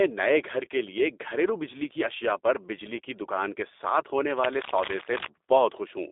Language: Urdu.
نئے گھر کے لیے گھریلو بجلی کی اشیا پر بجلی کی دکان کے ساتھ ہونے والے سودے سے بہت خوش ہوں۔